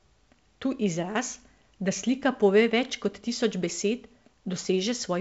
Tu izraz, da slika pove več kot tisoč besed, doseže svoj